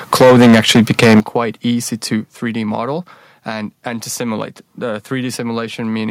clothing actually became quite easy to 3D model and, and to simulate. The 3D simulation meaning